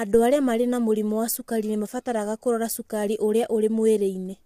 Andũ arĩa marĩ na mũrimũ wa cukari nĩ mabatara kũrora cukari ũrĩa mwĩrĩinĩ.